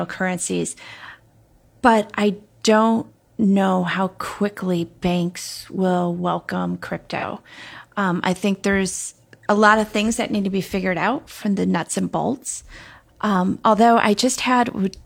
currencies. But I don't know how quickly banks will welcome crypto. Um, I think there's a lot of things that need to be figured out from the nuts and bolts. Um, although I just had,